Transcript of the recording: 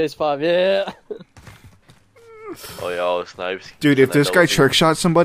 phase five. Yeah. Oh yeah, all the snipes. Dude, if this guy trick shot somebody,